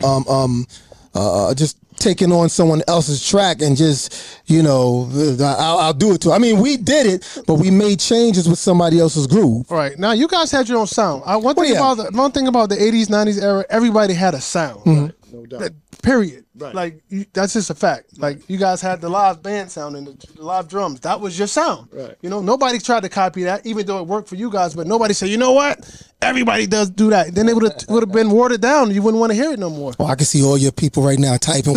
um, um, uh, just taking on someone else's track and just, you know, I'll, I'll, do it too. I mean, we did it, but we made changes with somebody else's groove. Right Now you guys had your own sound. one thing yeah. about the, one thing about the '80s, '90s era, everybody had a sound. Mm -hmm. right? no doubt. That, period. Right. Like you, that's just a fact. Right. Like you guys had the live band sound and the, the live drums. That was your sound. Right. You know, nobody tried to copy that, even though it worked for you guys. But nobody said, you know what? Everybody does do that. Then it would have would have been watered down. You wouldn't want to hear it no more. Well, oh, I can see all your people right now typing